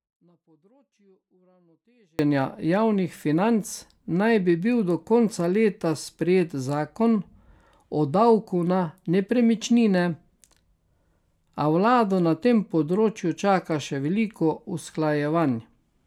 javnih financ naj bi bil do konca leta sprejet zakon o davku na nepremičnine, a vlado na tem področju čaka še veliko usklajevanj.